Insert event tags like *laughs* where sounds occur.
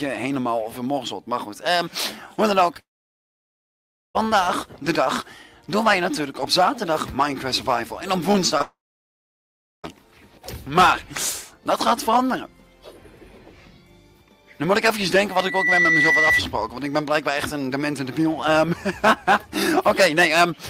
helemaal vermorzeld. Maar goed, eh, hoe dan ook, Vandaag, de dag, doen wij natuurlijk op zaterdag Minecraft Survival. En op woensdag, juni. Maar, dat gaat veranderen. Nu moet ik eventjes denken wat ik ook weer met mezelf had afgesproken. Want ik ben blijkbaar echt een dement en debiel. Um, ehm, *laughs* Oké, nee. Um,